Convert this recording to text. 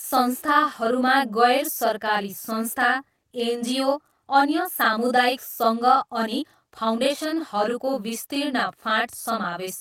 संस्थाहरूमा गैर सरकारी संस्था, एनजिओ, अन्य सामुदायिक सङ्घ अनि फाउन्डेसनहरूको विस्तीर्ण फाँट समावेश